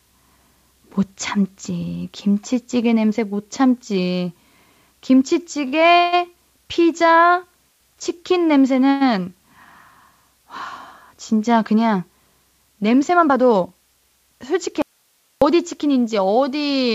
못 참지. 김치찌개 냄새 못 참지. 김치찌개, 피자, 치킨 냄새는, 와, 진짜 그냥 냄새만 봐도 솔직히 어디 치킨인지, 어디